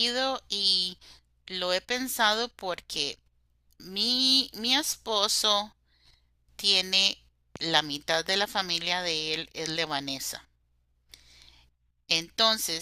ido y lo he pensado porque mi, mi esposo tiene la mitad de la familia de él es lebanesa. Entonces,